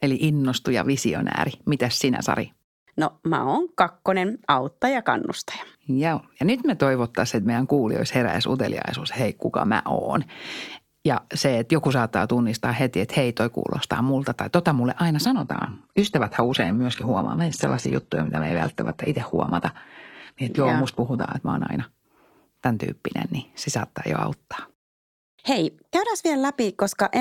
eli innostuja visionääri. Mitäs sinä, Sari? No mä oon kakkonen auttaja kannustaja. Joo, ja nyt me toivottaisiin, että meidän kuulijoissa heräisi uteliaisuus, hei kuka mä oon. Ja se, että joku saattaa tunnistaa heti, että hei toi kuulostaa multa tai tota mulle aina sanotaan. Ystäväthän usein myöskin huomaa meissä sellaisia juttuja, mitä me ei välttämättä itse huomata. Niin että joo, ja. musta puhutaan, että mä oon aina tämän tyyppinen, niin se saattaa jo auttaa. Hei, käydään vielä läpi, koska